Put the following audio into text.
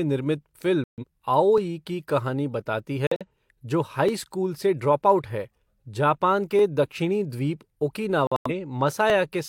निर्मित film Aoi की कहानी बताती है, जो हाई स्कूल से ड्रॉपआउट है, जापान के दक्षिणी द्वीप ओकिनावा में मसाया के